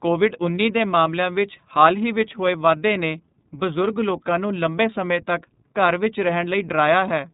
Covid ਉੱਨੀ ਦੇ ਮਾਮਲਿਆਂ ਵਿੱਚ ਹਾਲ ਹੀ ਵਿੱਚ ਹੋਏ ਵਾਧੇ ਨੇ ਬਜ਼ੁਰਗ ਲੋਕਾਂ ਨੂੰ ਲੰਬੇ ਸਮੇਂ ਤੱਕ ਘਰ ਵਿੱਚ ਰਹਿਣ ਲਈ ਡਰਾਇਆ ਹੈ